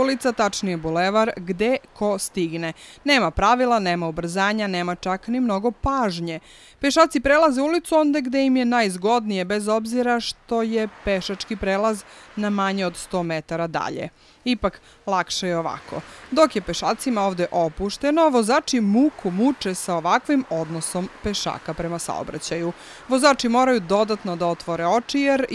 ulica, tačnije bulevar, gde ko stigne. Nema pravila, nema ubrzanja, nema čak ni mnogo pažnje. Pešaci prelaze ulicu onda gde im je najzgodnije, bez obzira što je pešački prelaz na manje od 100 metara dalje. Ipak, lakše je ovako. Dok je pešacima ovde opušteno, vozači muku muče sa ovakvim odnosom pešaka prema saobraćaju. Vozači moraju dodatno da otvore oči jer